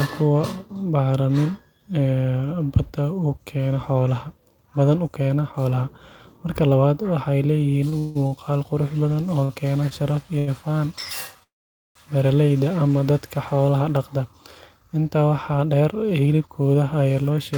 kuwo bacramin badan u keena xoolaha. Marka labaad, waxay leeyihiin muuqaal qurux badan oo keena sharaf iyo faan beeraleyda ama dadka xoolaha dhaqda. Intaa waxaa dheer, hilibkooda ayaa la